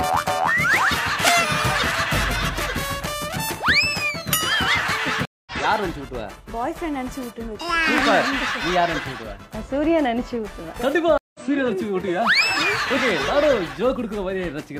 யார் நினைச்சு விட்டுவ நினைச்சு விட்டு யார் நினைச்சு கண்டிப்பா சூரியன் நினைச்சு விட்டுவியா ஜோ கொடுக்குற மாதிரி நினைச்சுக்கிறேன்